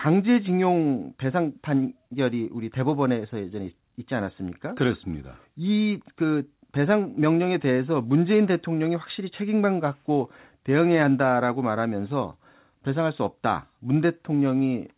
강제징용 배상 판결이 우리 대법원에서 예전에 있지 않았습니까? 그렇습니다. 이 그 배상 명령에 대해서 문재인 대통령이 확실히 책임감 갖고 대응해야 한다라고 말하면서 배상할 수 없다. 문 대통령이